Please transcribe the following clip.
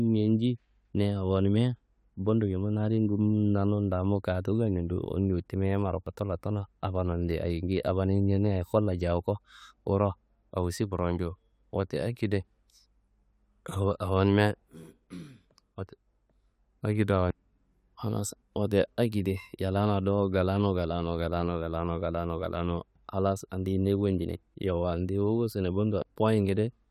Ayimbe ci ni awonumia budo yumu na adin gum nannun damu gaatu gaanimi dowo ñuno timia yammaro kotula tuna abanunde ayinge abanuyi ñenea ekollo jaako, wuro awosi kuro nju. Wote akedo awonimia halas wote akedi yallana dowo galanu galanu galanu galanu galaanu galanu galanu galanu galanu, halas andiyi ni konjinei. Yowa nondi wu kosunoiwa, bundo poyin ngede